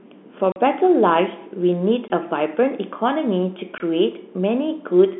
for better lives we need a vibrant economy to create many good